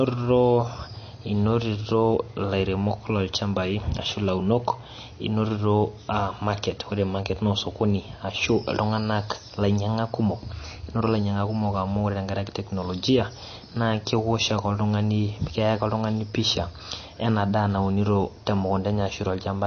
inotito lairemok lorchambau ashulaunok inotito market na osokoni ashu ltunganak lainyangak kumok neaku kekumok tenkaraki [cs[teknologia[cs[ kewosh ake oltungani keya ake oltungani pisha neunito tolchamba ashu te mukunda